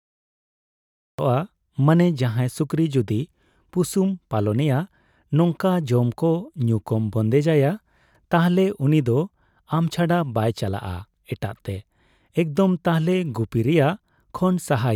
ᱛᱮᱭᱟᱨᱚᱜᱼᱟ ᱾ ᱢᱟᱱᱮ ᱡᱟᱦᱟᱸᱭ ᱥᱩᱠᱨᱤ ᱡᱩᱫᱤ ᱯᱩᱥᱩᱢ ᱯᱟᱞᱚᱱᱮᱭᱟ ᱱᱚᱝᱠᱟ ᱡᱚᱢ ᱠᱚ ᱧᱩᱠᱚᱢ ᱵᱳᱱᱫᱮᱡ ᱟᱭᱟ ᱛᱟᱦᱚᱞᱮ ᱩᱱᱤᱫᱚ ᱟᱢ ᱪᱷᱟᱰᱟ ᱵᱟᱭ ᱪᱟᱞᱟᱜᱼᱟ ᱮᱴᱟᱜ ᱛᱮ ᱾ ᱮᱠᱫᱚᱢ ᱛᱟᱦᱚᱞᱮ ᱜᱩᱯᱤ ᱨᱮᱭᱟᱜ ᱠᱷᱚᱱ ᱥᱟᱦᱟ